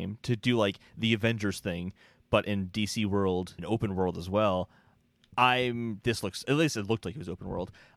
game to do like the Avengers thing but in DC world, an open world as well. I'm this looks at least it looked like it was open world.